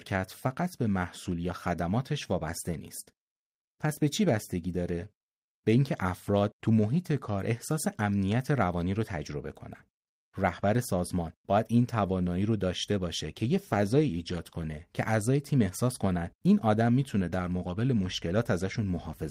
شرکت فقط به محصول یا خدماتش وابسته نیست پس به چی بستگی داره به اینکه افراد تو محیط کار احساس امنیت روانی رو تجربه کنن رهبر سازمان باید این توانایی رو داشته باشه که یه فضایی ایجاد کنه که اعضای تیم احساس کنن این آدم میتونه در مقابل مشکلات ازشون محافظت